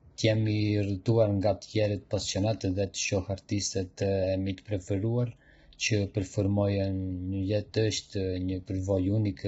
Të jem i rrethuar nga të tjerë pasionantë dhe të shoh artistët e mi të preferuar që performojnë në jet është një përvojë unike